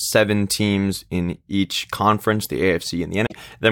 seven teams in each conference, the AFC and the Then